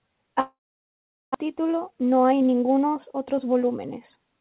A título, no hay ningunos otros volúmenes.